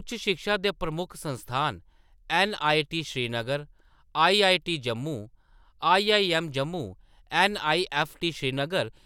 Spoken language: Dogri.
उच्च शिक्षा दे प्रमुख संस्थान N. I. T. Srinagar, I. I. T. Jammu, I. I. M. Jammu, N. I. F. T. Srinagar